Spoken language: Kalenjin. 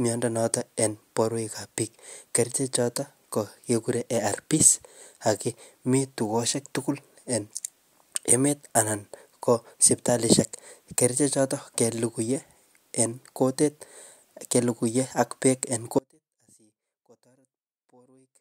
miondo notok en borwek ab biik kerche choten kekuren erpis ak mitukoshek tugul en emet anan ko sipitalishekkerche choton kelugui en kutit kelugui en ak beek en